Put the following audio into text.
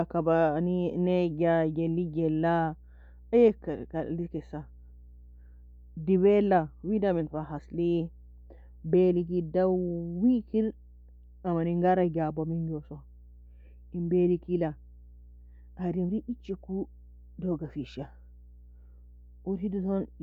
kaba, aa ni neja jellig jella, ayeka alikesa, dibdeala wida min fa hasli? Baelike dauwi kir amanin gara jaba minjoso, in belkiela, ademri echeku dogafisha, ure hidotone